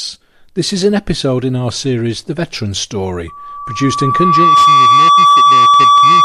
This is an episode in our series The Veteran Story, produced in conjunction with Morecambe Football Club Community